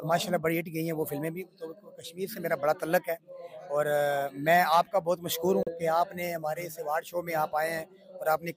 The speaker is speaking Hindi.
और माशाल्लाह बड़ी हिट गई हैं वो फिल्में भी तो कश्मीर से मेरा बड़ा तल्लक है और मैं आपका बहुत मशहूर हूँ कि आपने हमारे इस अवार्ड शो में आप आए हैं और आपने